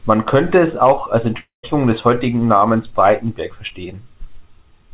Man könnte es auch als Entsprechung des heutigen Namens Breitenberg verstehen.